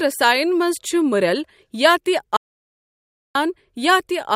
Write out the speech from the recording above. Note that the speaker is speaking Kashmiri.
رساێن مَنٛز چھُ مٕرؠل یا تہٕ آسان یا تہٕ